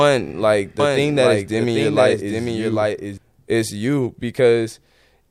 one like the thing that is dimming your light is you it's you because